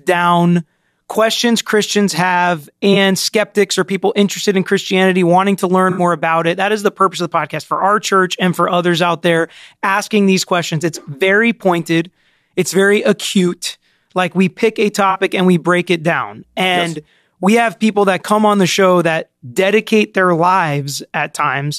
down questions Christians have and skeptics or people interested in Christianity wanting to learn more about it. That is the purpose of the podcast for our church and for others out there asking these questions. It's very pointed, it's very acute. Like we pick a topic and we break it down. And yes we have people that come on the show that dedicate their lives at times